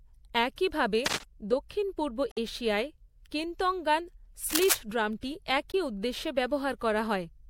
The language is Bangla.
একইভাবে দক্ষিণ পূর্ব এশিয়ায়, কেন্তঙ্গান স্লিট ড্রামটি একই উদ্দেশ্যে ব্যবহার করা হয়।